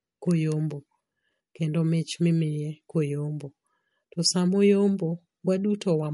koyombo kendo mich mimiye koyombo. To samoyombo waduto